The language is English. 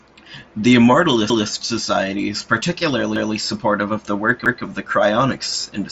The Immortalist Society is particularly supportive of the work of the Cryonics